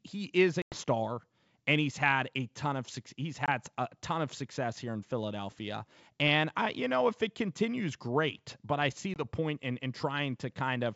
he is a star and he's had a ton of su- he's had a ton of success here in Philadelphia. And I, you know, if it continues, great. But I see point in in trying to kind of